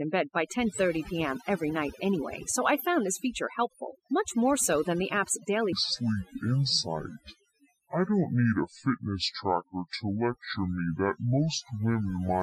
in bed by 10:30 p.m. every night anyway, so I found this feature helpful, much more so than the app's Daily Sleep Insight. I don't need a fitness tracker to lecture me that most women my